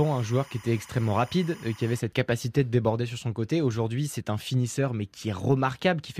un joueur qui était extrêmement rapide, qui avait cette capacité de déborder sur son côté. Aujourd'hui, c'est un finisseur, mais qui est remarquable, qui fait